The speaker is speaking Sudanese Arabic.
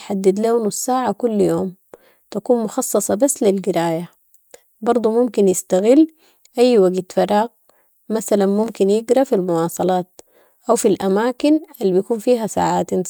يحدد ليهو نص ساعة كل يوم. تكون مخصصة بس للقراية برضو ممكن يستغل اي وقت فراغ ،مثلا ممكن يقرا في المواصلات او في الاماكن البكون فيها ساعات